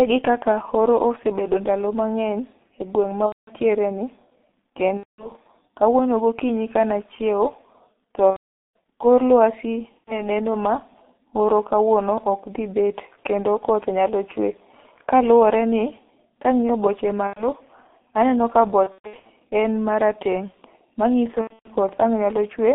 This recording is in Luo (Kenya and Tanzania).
gi kaka oro osebedo e ndalo mangény e gweng' ma wantiere ni, kendo kawuono gokinyi ka ne achiewo, to kor lwasi neno ma oro kawuono ok dhi bet, kendo koth nyalo chwe. Kaluwore ni kangíyo boche malo to aneno ka boche en marateng', manyiso ni koth ang' nyalo chwe